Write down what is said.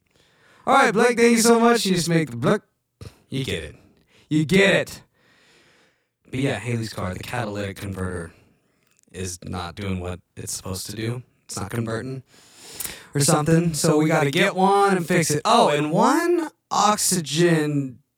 All right, Blake, thank you so much. You just make the You get it. You get it. But yeah, Haley's car, the catalytic converter, is not doing what it's supposed to do. It's not converting or something. So we got to get one and fix it. Oh, and one oxygen